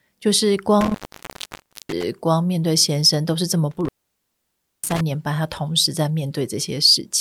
就是光殖，光面对先生都是这么年半，他同时在面对这些事